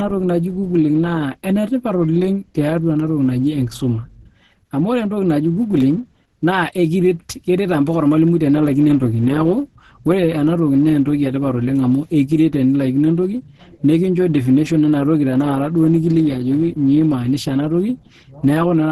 enatoki naaji googling naa enetipat oleng tiatua enatoki naaji enkisuma amu ore ena toki naaji gooling naa ekiret keret mbaka or malimuni tenelaikino entoki neeku ore ena toki naa entoki etipat oleng amu ekiret tenilaikino entoki nikicho divination enatoki nikiliki Ajo kainyio eimanisha ena toki neeku